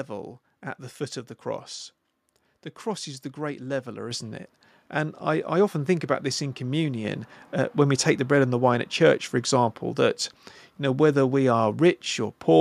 level at the foot of the cross. The cross is the great leveler, isn't it? And I, I often think about this in communion uh, when we take the bread and the wine at church, for example, that you know whether we are rich or